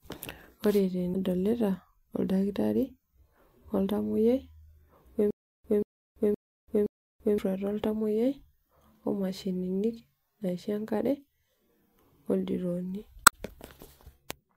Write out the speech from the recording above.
Ore ene nadolta oldakitari, oltamoyiai eruat oltamoyiai omashinini naisho enkare ,oldirooni.